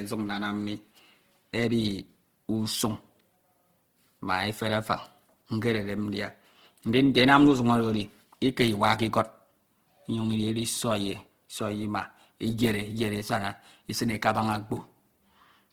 nsuk nnamde mkpo eke, nsuk nnanam mi edi usuñ ma efere afán ke ndia. Ndin nte enamde usañ oro edi uka uka ke ikọd unyuñ udi edisoi e usai uma eyed asana, esan e ke abañ okpõ,